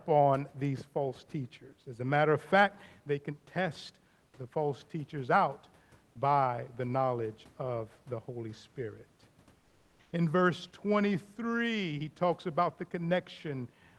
upon these false teachers. As a matter of fact, they can test the false teachers out by the knowledge of the Holy Spirit. In verse 23, he talks about the connection